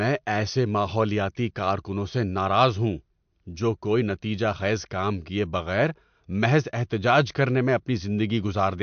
میں ایسے ماحولیاتی کارکنوں سے ناراض ہوں جو کوئی نتیجہ خیز کام کیے بغیر محض احتجاج کرنے میں اپنی زندگی گزار